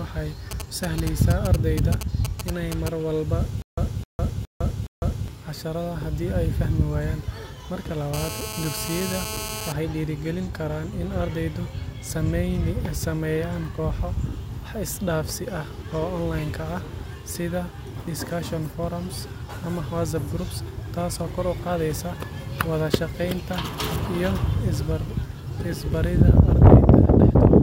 waxay u sahlaysaa ardayda inay mar walba casharrada haddii ay fahmi waayaan. Marka labaad, dugsiyada waxay dhiirrigelin karaan in ardaydu sameeyaan kooxo wax-is-dhaafsi ah oo online ah, sida discussion forums ama WhatsApp groups, taasoo kor u qaadaysa wada shaqeynta iyo is baridda ardayda dhexdooda.